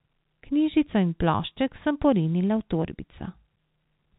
Knjižico in plošček sem porinila v torbico.